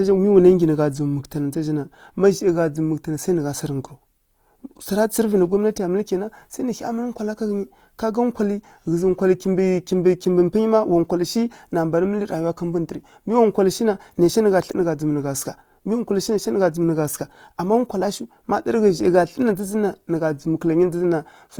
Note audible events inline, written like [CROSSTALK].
mi wana nggyi nǝ gha dzǝmǝ mukǝta na ndza zǝn na, má zhai gha dzǝmǝ mukǝta na sai nǝ gha sarǝ nggǝro. Swara tsǝrǝvǝ nǝ gwamnatiya mǝlǝ kena, nǝ hya mǝlǝ nkwala ká ghǝnyi. Ka ngga nkwalǝ [HESITATION] kimbǝ mpǝnyi ma wa nkwalǝ shi na mban nǝ [HESITATION] mi wa nkwalǝ shi ndǝrǝ naisha nǝ gha thli nǝ gha dzǝmǝ sǝgha, mi wa nkwalǝ shina nǝ gha dzǝmǝ nǝ gha sǝgha. Amma nkwala shiw, ma ɗarǝ gha nǝ gha thli nǝ gha dzǝmǝ kǝla ghǝnyi na dza zǝn na